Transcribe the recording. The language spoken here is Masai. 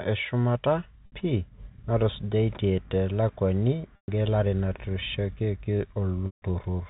eshumata pii natusujaitie telakwani engelare naitasheikio iloturur.